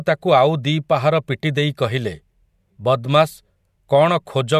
ତାକୁ ଆଉ ଦି'ପାହାର ପିଟିଦେଇ କହିଲେ, ବଦମାସ୍, କ'ଣ ଖୋଜ